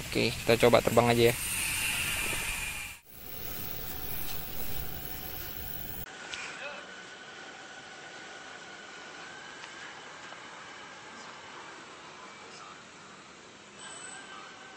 Oke, kita coba terbang aja ya.